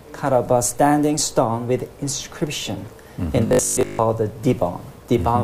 kind of a standing stone with inscription mm -hmm. in mm-hmm. the city called Dibon. Dibon. mm -hmm.